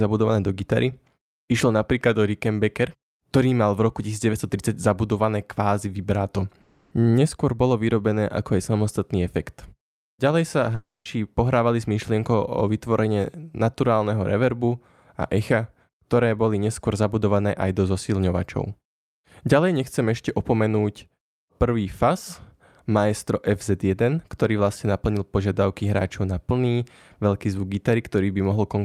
zabudované do gitary. Išlo napríklad o Rickenbacker, ktorý mal v roku 1930 zabudované kvázi vibráto. Neskôr bolo vyrobené ako aj samostatný efekt. Ďalej sa hráči pohrávali s myšlienkou o vytvorenie naturálneho reverbu a echa, ktoré boli neskôr zabudované aj do zosilňovačov. Ďalej nechcem ešte opomenúť prvý FAS, Maestro FZ1, ktorý vlastne naplnil požiadavky hráčov na plný, veľký zvuk gitary, ktorý by mohol